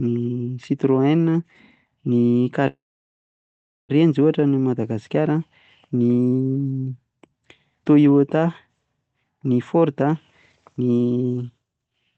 ny citroen, ny karenjy ohatra ny an'i Madagasikara, ny toyota, ny ford, ny